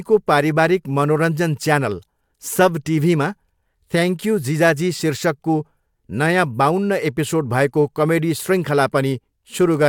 पारिवारिक मनोरञ्जन च्यानल, सब टिभीमा थ्यान्ङक्यू जिजाजी शीर्षकको नयाँ बाउन्न एपिसोड भएको कमेडी शृङ्खला पनि सुरु